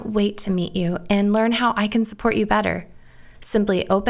wait to meet you and learn how I can support you better. Simply open